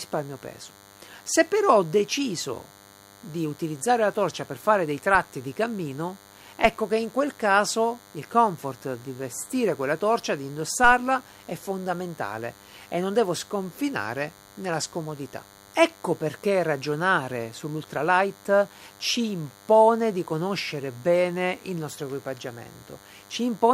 risparmio peso. Se però ho deciso di utilizzare la torcia per fare dei tratti di cammino, ecco che in quel caso il comfort di vestire quella torcia, di indossarla, è fondamentale e non devo sconfinare nella scomodità. Ecco perché ragionare sull'ultralight ci impone di conoscere bene il nostro equipaggiamento, ci impone